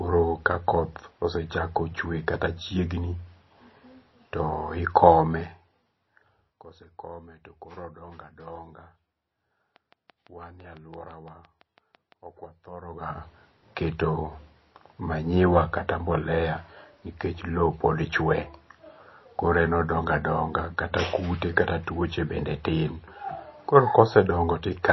Koro ka koth osechako chwe kata chiegni, to ikome. Kosekome to koro odongo adonga. Wan e alworawa okwathoro ga keto manyiwa, kata mbolea nikech lowo pod chwe. Koro en odongo a donga kata kute kata twoche bende tin. Koro kosedongo to